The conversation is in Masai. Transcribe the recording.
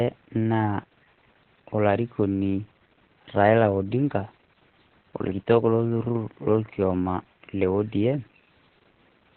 naa olarikoni Raila Odinga, orkitok lolkiyama le Orange Democratic Movement